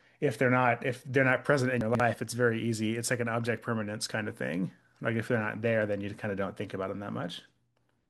if they're not if they're not present in your life, it's very easy. It's like an object permanence kind of thing. Like if they're not there, then you kind of don't think about them that much.